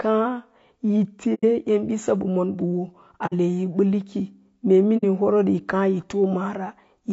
káá yi tee emɓisa mbə moon mbə wo ale yi mbə hiki. Mee miniu horoɗ yi káá yi foo maara